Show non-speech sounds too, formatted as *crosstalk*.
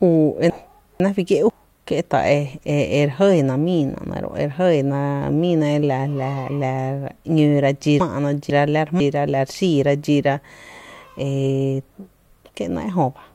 é náá’ fí kié’ u, u ta e náá’ fy kié’ e re jɇɇna míína ‘nɇɇ ro’ e re jɇɇna míi na e la *hesitation* la la re ‘nóóra dxíra, e la re jmⱥ’na dxira, la re xííra dxíra e kie’ ‘néé’ e jöba.